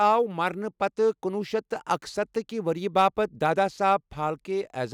آو مرنہٕ پتہٕ کُنۄہ شیتھ اکَستتھ كہِ وریہ باپت دادا صاحب پھالکے